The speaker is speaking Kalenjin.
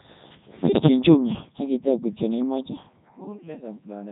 Pirchi chumia akiteep kityo neimache